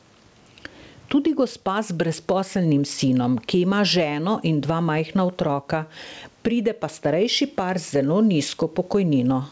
Tudi gospa z brezposelnim sinom, ki ima ženo in dva majhna otroka, pride pa starejši par z zelo nizko pokojnino.